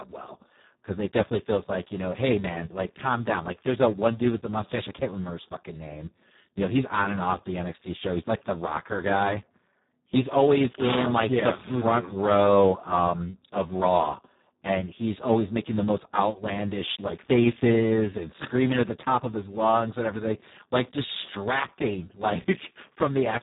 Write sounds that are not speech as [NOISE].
well because it definitely feels like you know, hey man, like calm down. Like there's that one dude with the mustache. I can't remember his fucking name. You know, he's on and off the NXT show. He's like the rocker guy. He's always in uh, like yeah. the front mm-hmm. row um, of Raw and he's always making the most outlandish like faces and [LAUGHS] screaming at the top of his lungs and everything like distracting [LAUGHS] like from the